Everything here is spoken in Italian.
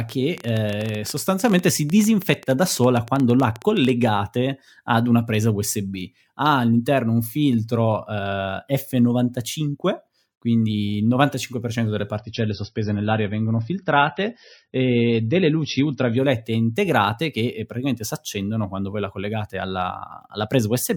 che eh, sostanzialmente si disinfetta da sola quando la collegate ad una presa USB. Ha all'interno un filtro eh, F95 quindi il 95% delle particelle sospese nell'aria vengono filtrate, e delle luci ultraviolette integrate che eh, praticamente si accendono quando voi la collegate alla, alla presa USB